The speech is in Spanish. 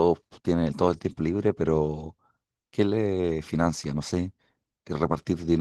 todos tienen todo el tiempo libre, pero ¿Qué le financia? No sé, el repartir